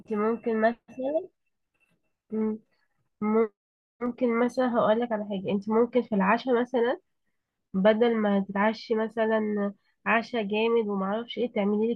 ممكن مثلا مم، ممكن مثلا هقولك على حاجة انت ممكن في العشاء مثلا بدل ما تتعشي مثلا عشاء جامد ومعرفش ايه تعملي